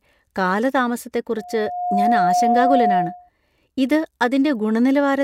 കാലതാമസത്തെക്കുറിച്ച് ഞാൻ ആശങ്കാകുലനാണ്. ഇത് അതിന്റെ ഗുണനിലവാരത്തെ